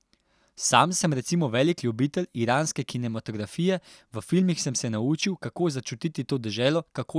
Sam sem recimo velik ljubitelj iranske kinematografije, v filmih sem se naučil, kako začutiti to deželo, kako